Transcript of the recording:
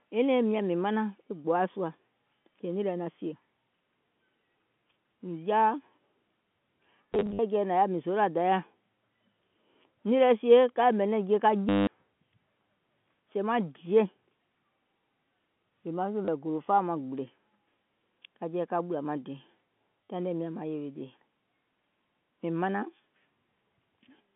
E nɛ̀ɛŋ mìŋ manaŋ e gbòaȧ sùȧ lɛ, sèè nìì lɛ naŋ sìè mìŋ jaa, e jɛɛ̀jɛɛ̀ɛ nȧŋ yaȧ mìŋ zòòlȧ dayȧ, nìì lɛ sie ka yɛ̀mɛ̀ nɛ̀ŋje ka jè, sèè maŋ diè, yèè maŋ yɛ̀mɛ̀ gòlò faa maŋ gbìlè, ka jɛi ka ɓùlȧ maŋ di, taìŋ nɛ miȧŋ maŋ yèwè dìì mìŋ manaŋ